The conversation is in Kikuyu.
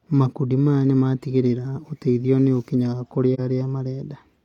Makundi maya nĩ matigĩrĩraga ũteithio nĩ ũkinyaga kũrĩ arĩa marenda.